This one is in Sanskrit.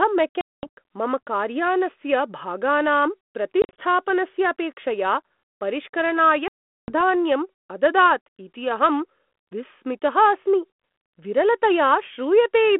मेक्यानिक् मम कार्यानस्य भागानां प्रतिस्थापनस्य अपेक्षया परिष्करणाय प्राधान्यम् अददात् इति अहं विस्मितः अस्मि, विरलतया श्रूयते